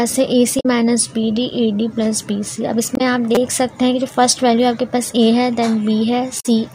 पास है A C minus B D A D plus B C अब इसमें आप देख सकते हैं कि जो फर्स्ट वैल्यू आपके पास ए है देन बी है सी